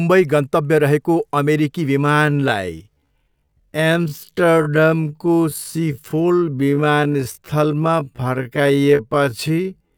मुम्बई गन्तव्य रहेको अमेरिकी विमानलाई एम्स्टर्डमको सिफोल विमानस्थलमा फर्काइएपछि